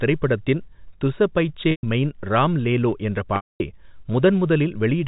திரைப்படத்தின் துஸ பைசே மெயின் ராம் லே லோ என்றப் பாடலே முதன் முதலில்